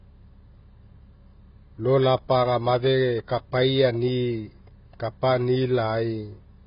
lo lapaga mafe kapai ani'i kapa ani'i lai